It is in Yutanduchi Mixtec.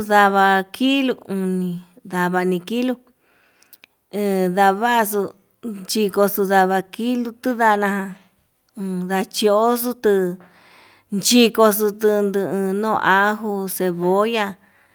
ndava kilu uni ndavani kilo, he ndavaxu chikoxu ndava kilo tundana uun ndachioxo tuu chikoxu tuntu nuu ajo, cebolla